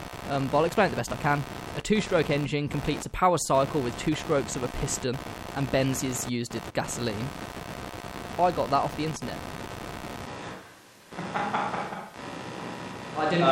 Um, but I'll explain it the best I can. A two stroke engine completes a power cycle with two strokes of a piston, and Benz is used it gasoline. I got that off the internet. I didn't uh,